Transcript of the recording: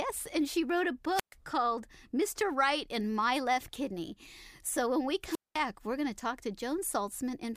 Yes, and she wrote a book called Mr. Right and My Left Kidney. So when we back, we're going to talk to Joan Salzman and